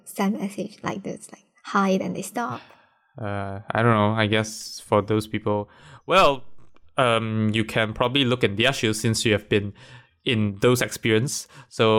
send message like this, like hi, then they stop? uh, I don't know. I guess for those people, well, um, you can probably look at their shoes since you have been in those experience.